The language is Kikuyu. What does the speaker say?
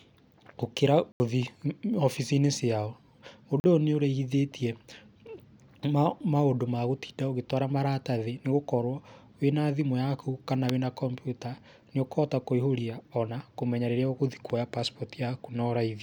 gũkĩra kwaga gũthiĩ obici-inĩ ciao. Ũndũ ũyũ nĩ ũrĩhithiĩtie maũndũ ma gũtinda ũgĩtwara maratathi nĩ gũkorwo wĩna thimũ yaku kana wĩna kompiuta, nĩ ũkũhota kũihũria na ona kũmenya rĩrĩa ũgũthiĩ kuoya passport yaku no raithi.